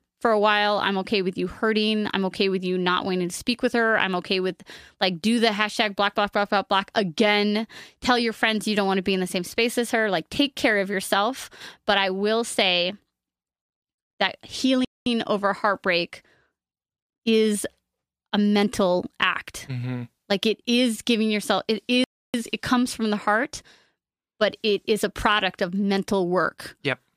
for a while. I'm okay with you hurting. I'm okay with you not wanting to speak with her. I'm okay with like do the hashtag block, block, block, block, black again. Tell your friends you don't want to be in the same space as her. Like take care of yourself. But I will say that healing over heartbreak is a mental act. Mm-hmm. Like it is giving yourself, it is, it comes from the heart, but it is a product of mental work. Yep.